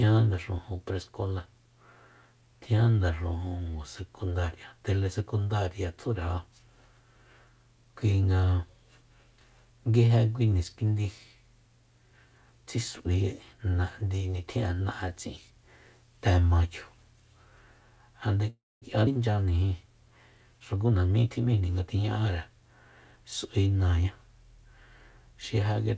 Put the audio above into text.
tjian ndaxujun preskoláa tjian ndaxujun sekundaria telesekundaria tsure ja kui nga nguije kui niskindi tsis'ui na- ndi- nitjin'e tsi'in te mayo ja nde k'ia tinchyajnijin xuku namí tjim'íjni nga tjiña'are s'ui náañá xi ja nguite